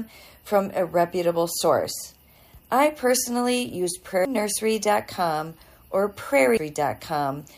from a reputable source. I personally use prairiemoonnursery.com or prairienursery.com